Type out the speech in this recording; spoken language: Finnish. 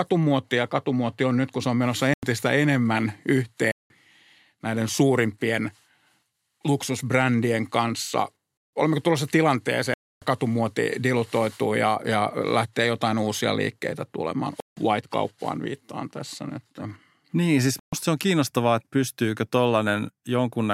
katumuotti ja katumuotti on nyt, kun se on menossa entistä enemmän yhteen näiden suurimpien luksusbrändien kanssa – olemmeko tulossa tilanteeseen, katumuoti dilutoituu ja, ja lähtee jotain uusia liikkeitä tulemaan? Off-white-kauppaan viittaan tässä nyt. Niin, siis musta se on kiinnostavaa, että pystyykö tollainen jonkunnäköinen